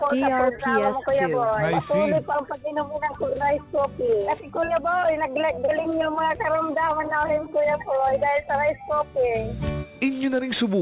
po DRPS2. sa programa mo, Kuya Boy. Patuloy po ang pag-inom ng Rice Coffee. Kasi Kuya Boy, naggaling yung mga karamdaman namin, Kuya Boy, dahil sa Rice Coffee. Inyo na rin